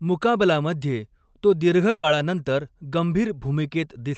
मुकाबला'मध्ये तो दीर्घकाळानंतर गंभीर भूमिकेत